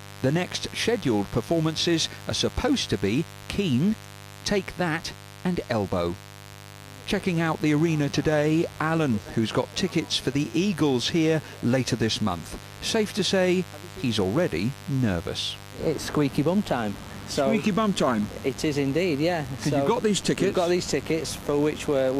The next scheduled performances are supposed to be Keane, Take That, and Elbow. Checking out the arena today, Alan, who's got tickets for the Eagles here later this month. Safe to say, he's already nervous. It's squeaky bum time. So squeaky bum time? It is indeed, yeah. So, you've got these tickets? We've got these tickets, for which were,